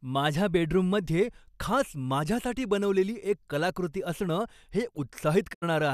माझ्या बेडरूममध्ये खास माझ्यासाठी बनवलेली एक कलाकृती असणं हे उत्साहित करणारं